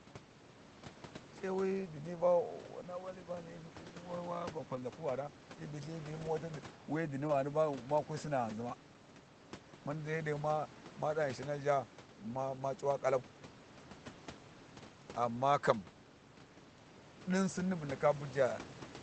sai wuyi dini ba na wali bani hyi fakhi mu va kwanza kuwana hyi biyimu wata wuyi dinawani makwai sina ghanzi ma mani dai sai mada Ghinshina zha ma cuwa kalau, Amma kam din sinni bu ndaka buja